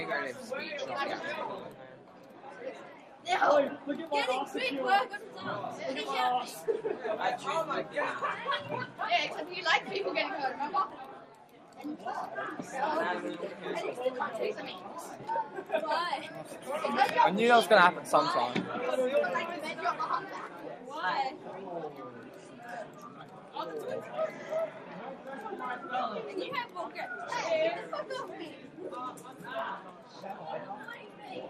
Look at Getting quick work oh my god. yeah, except you like people getting hurt, remember? And you can't I knew that was going to happen sometime. But like, then you're Why? Oh, you have Hey, get the fuck off me. Oh